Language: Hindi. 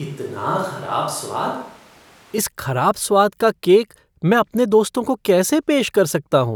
इतना खराब स्वाद! इस खराब स्वाद का केक मैं अपने दोस्तों को कैसे पेश कर सकता हूँ।